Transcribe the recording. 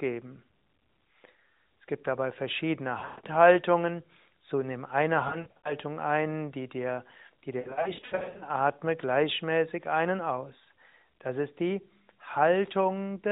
geben. Es gibt dabei verschiedene Handhaltungen. So nimm eine Handhaltung ein, die dir, die dir leicht fällt und atme gleichmäßig einen aus. Das ist die Haltung